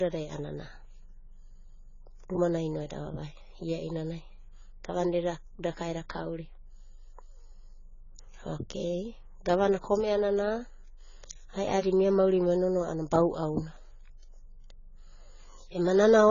iboudadai a'anana rumananaino eda vavai iainanai. Gavana daka eda kauria okei gavana kome'anana aeadi mia maurina venonoa a'ana bau'auna. Ema nana